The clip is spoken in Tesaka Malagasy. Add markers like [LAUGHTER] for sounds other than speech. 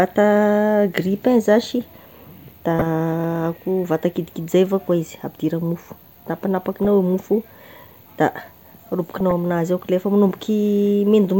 vata grille pain zashy da akoa vata kidikidy zay avao koa izy ampidira mofo napagnapakinao io mofo io, da arobokinao amignazy ao, rehefa magnomboky [HESITATION] mandomendo